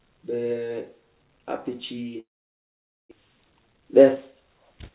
ɓe a pɨ ciin ɗess.